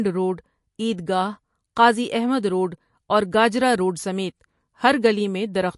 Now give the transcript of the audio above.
road, عید گاہ، Qazi Ahmed road اور گاجرا روڈ سمیت ہر گلی میں درخت